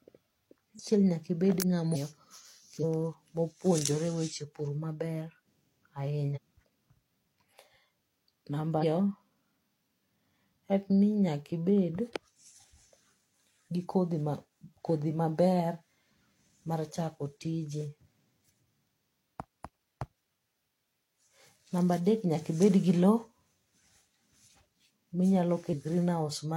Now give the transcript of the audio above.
achiel nyaka ibed ng'ama mopuonjore weche pur maber ahinya. Namba ariyo en ni nyaka ibed gi kodhi kodhi maber mar chako tiji. Namba adek nyaka ibed gi lowo ma inyalo green house